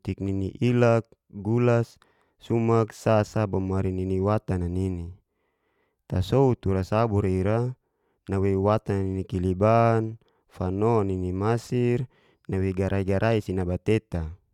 nini ilak, gulas. sumak sa sa bomari nini watan'a nini tasou tura sabur ira nawei watan nini kiliban fano nini masir nawei garai-garai si nabateta.